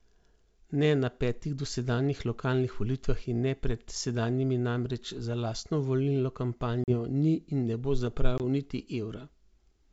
Ne na petih dosedanjih lokalnih volitvah in ne pred sedanjimi namreč za lastno volilno kampanjo ni in ne bo zapravil niti evra.